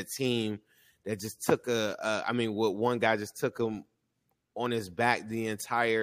team that just took a. a I mean, what one guy just took him on his back the entire.